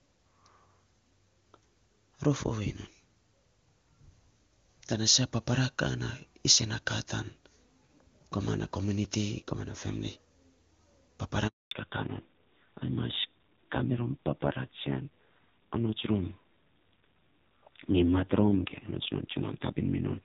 rof ovei non, tana saa papara kan a isen na ka tan koman na kominiti, koman na femili. Papara kakaa non. Ai mas kamirom papara tsian. Onots rom nyi mat rom ge onots rom tsinau tabin minon.